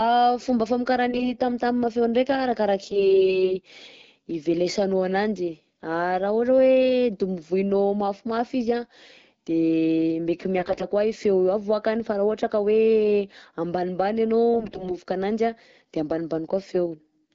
Fomba famokaran'ny tam tam feo ndreka arakaraky ivelesanao ananjy raha ohatra hoe domovoinao mafimafy izy a de meka miakatra koà i feo avoakany, fa raha ohatra ka hoe ambanimbany anao midomovoka ananjy a de ambanimbany koà feony.